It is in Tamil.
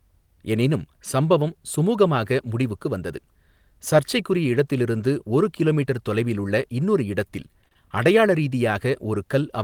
எனினும் சம்பவம் சுமூகமாக முடிவுக்கு வந்தது, சர்ச்சைக்குரிய இடத்திலிருந்து ஒரு கிமீ தொலைவிலுள்ள இன்னொரு இடத்தில் அடையாள ரீதியாக ஒரு கல்